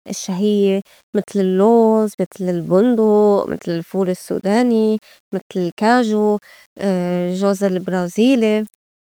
الشهيّة متل اللّوز، متل البندُق، متل الفول السّوداني، متل الكاجو، الجّوز البرازيلي.